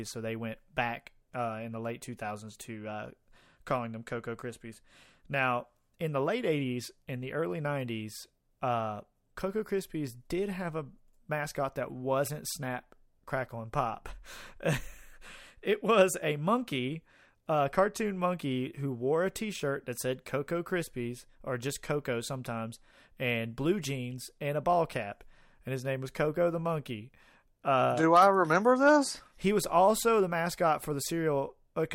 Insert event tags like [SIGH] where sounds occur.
so they went back uh, in the late 2000s to uh, calling them Cocoa Krispies. Now, in the late 80s in the early 90s, uh, Cocoa Krispies did have a mascot that wasn't Snap, Crackle, and Pop. [LAUGHS] it was a monkey, a cartoon monkey who wore a t shirt that said Cocoa Krispies, or just Cocoa sometimes, and blue jeans and a ball cap. And his name was Coco the Monkey. Uh, Do I remember this? He was also the mascot for the cereal because